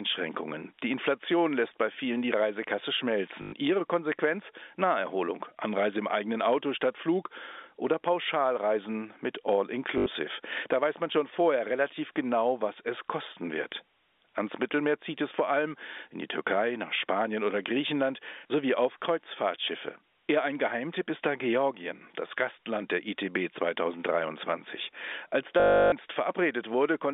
Einschränkungen. Die Inflation lässt bei vielen die Reisekasse schmelzen. Ihre Konsequenz? Naherholung. Anreise im eigenen Auto statt Flug oder Pauschalreisen mit All-Inclusive. Da weiß man schon vorher relativ genau, was es kosten wird. Ans Mittelmeer zieht es vor allem in die Türkei, nach Spanien oder Griechenland sowie auf Kreuzfahrtschiffe. Eher ein Geheimtipp ist da Georgien, das Gastland der ITB 2023. Als das einst verabredet wurde, konnte